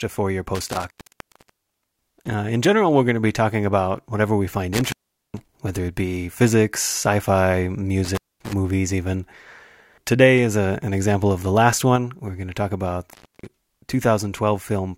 a four year Uh, in general, we're going to be talking about whatever we find whether it be physics, sci fi, music, movies, even. Today is a, an example of the last one. We're going to talk about 2012 film